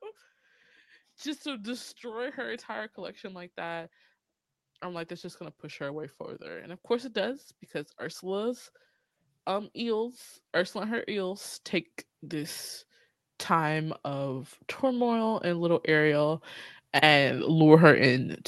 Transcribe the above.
just to destroy her entire collection like that. I'm like, that's just gonna push her away further, and of course it does because Ursula's um eels ursula and her eels take this time of turmoil and little ariel and lure her into